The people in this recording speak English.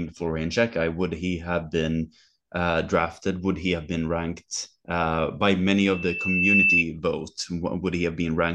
Florian Xhekaj, would he have been uh, drafted? Would he have been ranked uh, by many of the community votes? Would he have been ranked